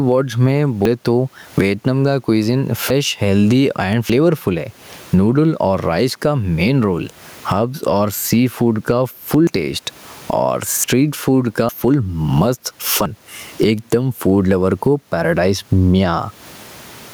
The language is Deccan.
ورڈز میں بولے تو، ویتنام کا کُوِیزین فریش، ہیلتھی اور فلیور فل ہے۔ نوڈل اور رائس کا مین رول، ہربز اور سی فوڈ کا فل ٹیسٹ، اور اسٹریٹ فوڈ کا فل مست فن۔ ایک دم فوڈ لوور کو پیراڈائز میاں۔